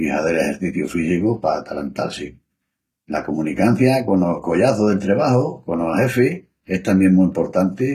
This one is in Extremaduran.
i hazel exerciciu físicu p'atalantal-si. La comunicancia conos collaçus de trebaju i colos xefis es tamién mu emportanti